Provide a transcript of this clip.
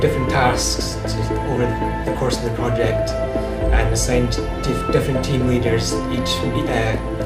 different tasks to, over the course of the project and assigned different team leaders each, uh,